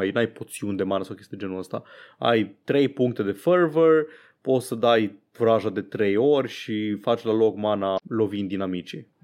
ai, n-ai poțiuni de mana sau chestii de genul ăsta. Ai 3 puncte de fervor, poți să dai vraja de trei ori și faci la loc mana lovind dinamicii.